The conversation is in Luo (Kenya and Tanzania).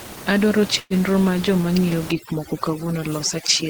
adwaro chenro mar joma ng'iewo gik moko kauono los achiel